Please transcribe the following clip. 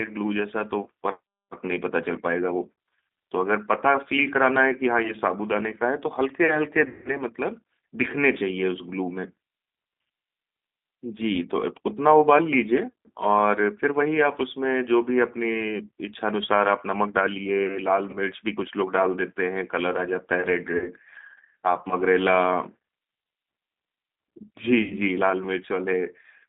glue जैसा तो फर्क नहीं पता चल पाएगा वो तो अगर पता फील कराना है कि हाँ ये साबूदाने का है तो हल्के हल्के मतलब दिखने चाहिए उस ग्लू में जी तो उतना उबाल लीजिए और फिर वही आप उसमें जो भी अपनी इच्छानुसार आप नमक डालिए लाल मिर्च भी कुछ लोग डाल देते हैं कलर आ जाता है रेड रेड आप मगरेला जी जी लाल मिर्च वाले